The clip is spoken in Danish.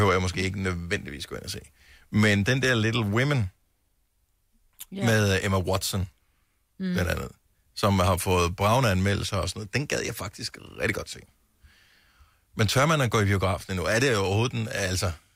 behøver jeg måske ikke nødvendigvis gå ind og se. Men den der Little Women yeah. med Emma Watson, mm. blandt andet, som har fået bravne anmeldelser og sådan noget, den gad jeg faktisk rigtig godt se. Men tør man at gå i biografen nu? Er det overhovedet den, altså,